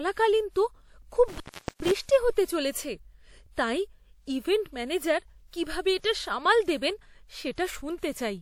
চলাকালীন তো খুব বৃষ্টি হতে চলেছে, তাই, ইভেন্ট ম্যানেজার কীভাবে এটা সামাল দেবেন সেটা শুনতে চাই।